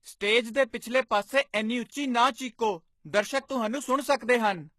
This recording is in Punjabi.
ਸਟੇਜ ਦੇ ਪਿਛਲੇ ਪਾਸੇ ਇੰਨੀ ਉੱਚੀ ਨਾ ਚੀਕੋ। ਦਰਸ਼ਕ ਤੁਹਾਨੂੰ ਸੁਣ ਸਕਦੇ ਹਨ।